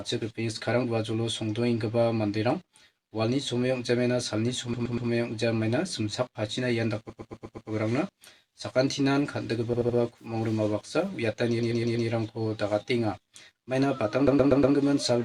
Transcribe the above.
achir pes karang wa jolo songdoing gba mandirang walni sumeyong jamena salni sumeyong jamena sumsak phachina ian dakogramna sakantinan khandagba mongrumawaksa yatani rangko dagatinga maina patanggaman salba